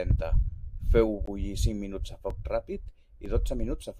calenta, feu-ho bullir cinc minuts a foc ràpid i dotze minuts a